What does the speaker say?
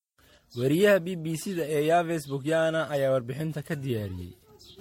Weriyaha BBC-da ee Yves Bucyana ayaa warbixintan ka diyaariyay.